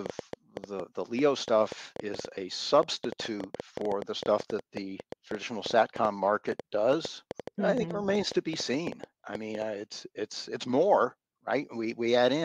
of the, the LEO stuff is a substitute for the stuff that the traditional satcom market does, mm-hmm. I think mm-hmm. remains to be seen. I mean, uh, it's it's it's more right. We we add in,